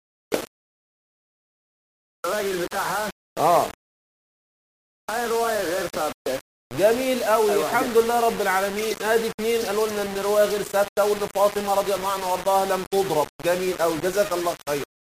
الراجل بتاعها اه هاي روايه غير ثابته جميل قوي أيوة. الحمد لله رب العالمين ادي اتنين قالوا لنا ان الروايه غير ثابته وان فاطمه رضي الله عنها وارضاها لم تضرب جميل قوي جزاك الله خير